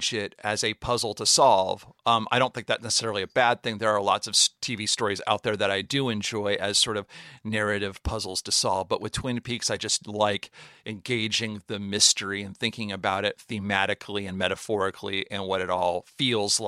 it as a puzzle to solve. Um, I don't think that's necessarily a bad thing. There are lots of TV stories out there that I do enjoy as sort of narrative puzzles to solve. But with Twin Peaks, I just like engaging the mystery and thinking about it thematically and metaphorically and what it all feels